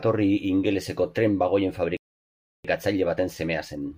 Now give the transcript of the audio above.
jatorri ingeleseko tren-bagoien fabrikatzaile baten semea zen.